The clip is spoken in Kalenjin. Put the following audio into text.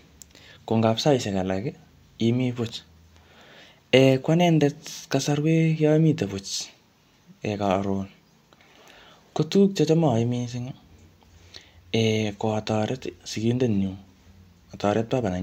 ko ngap saishek alak imii buch. um Ko anendet kasarwek yeamite buch, karon, ko tuguk checham ayae missing, ko atoret sigindet nyu, atoret baba